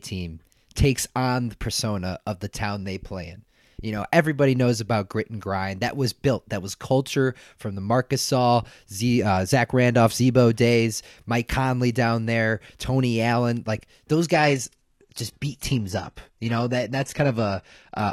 team, takes on the persona of the town they play in. You know, everybody knows about grit and grind. That was built. That was culture from the Marc Gasol, Z, uh, Zach Randolph, Z-Bo days, Mike Conley down there, Tony Allen. Like those guys just beat teams up. You know that that's kind of a uh,